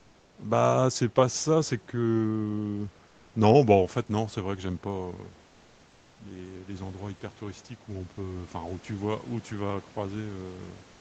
Bah, c'est pas ça, c'est que. Non, bah en fait, non, c'est vrai que j'aime pas. euh, Les, les endroits hyper touristiques où on peut enfin où tu vois où tu vas croiser euh,